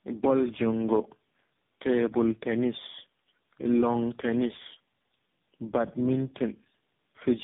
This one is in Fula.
ɓoll jungo teɓul tennis long tennis ɓatmintin